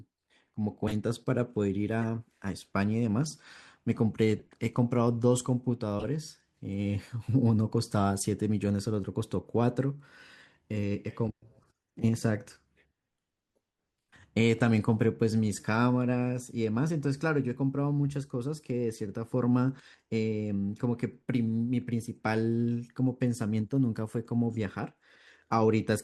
como cuentas para poder ir a, a España y demás, me compré, he comprado dos computadores. eh, uno costaba 7 millones, el otro costó 4. eh, he com- exacto. Eh, también compré pues mis cámaras y demás. Entonces, claro, yo he comprado muchas cosas que de cierta forma, em, como que prim- mi principal como pensamiento nunca fue como viajar. Ahorita es